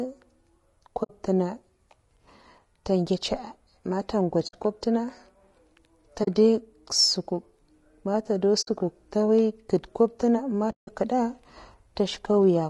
kwoba ntenga nte dei ngece'a man nte ngots kwoba ntenga nte dwo kwasuk' man nte dow kwasuk nte woya nkid ntenga, man ked'da nte shka nwiya a